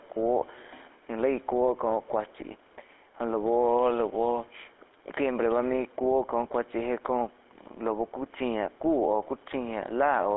kúo laig cúo ko cúa chi jó la buo-la buo siempre cúo kó cúa chi héh lau ku chía ku aú ku chía láh óh.